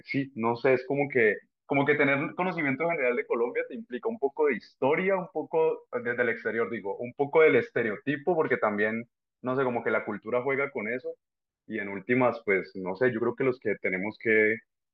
sí, no sé, es como que, como que tener un conocimiento general de Colombia te implica un poco de historia, un poco ah, desde el exterior, digo, un poco del estereotipo, porque también, no sé, como que la cultura juega con eso. Y en últimas, pues, no sé, yo creo que los que tenemos que,